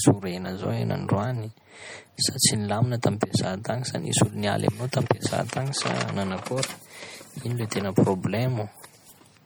sorisorena zao iha n'androany, sa tsy nilamina tam-piasà tagny, sa nisy olo nialy avao tam-piasà tagny sa nanakôry? Ino le tena prôblemo?